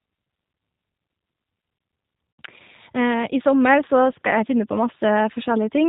I sommer så skal jeg finne på masse forskjellige ting.